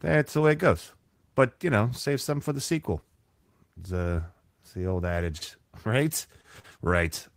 that's the way it goes. But you know, save some for the sequel. It's, uh, it's the old adage, right? Right.